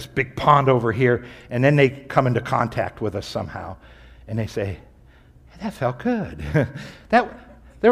big pond over here, and then they come into contact with us somehow, and they say, That felt good. that, there